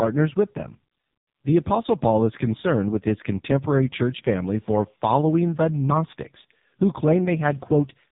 partners with them. The Apostle Paul is concerned with his contemporary church family for following the Gnostics, who claim they had, quote,